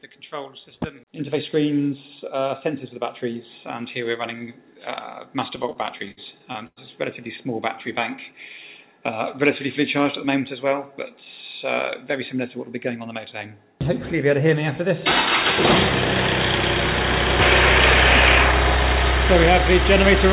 the control system, interface screens, uh, sensors for the batteries, and here we're running uh, Mastervolt batteries. Um, this is a relatively small battery bank. Uh, relatively fully charged at the moment as well, but uh, very similar to what will be going on the motorhome hopefully you'll be able to hear me after this. So we have the generator